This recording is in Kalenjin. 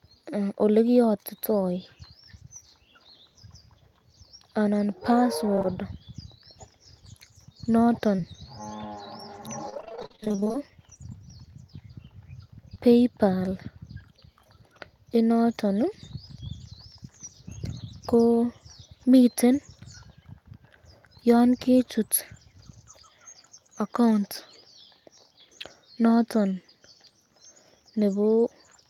olekiyotito anan password noton nebo PayPal inoton ko miten yon kechut account noton nebo